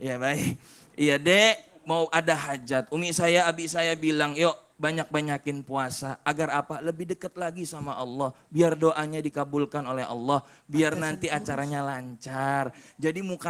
Iya baik. Iya Dek, mau ada hajat. Umi saya, abi saya bilang, yuk banyak-banyakin puasa agar apa? Lebih dekat lagi sama Allah, biar doanya dikabulkan oleh Allah, biar nanti acaranya lancar. Jadi mukanya